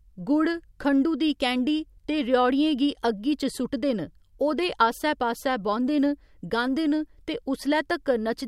गुड़, खंडु दी कैंडी ते र्‌यौड़ियें गी अग्गी च सुटदे न, ओह्‌‌‌दे आस्सै पास्सै बौंह्‌‌‌दे न, गांदे न ते उसलै तक्कर नचदे